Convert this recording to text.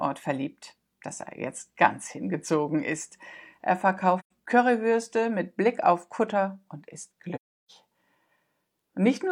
Ort verliebt, dass er jetzt ganz hingezogen ist. Er verkauft Currywürste mit Blick auf Kutter und ist glücklich. nicht